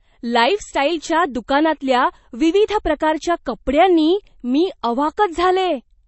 लाईफस्टाईलच्या दुकानातल्या विविध प्रकारच्या कपड्यांनी मी अवाकच झाले!